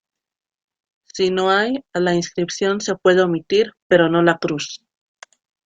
Si no hay, la inscripción se puede omitir, pero no la cruz.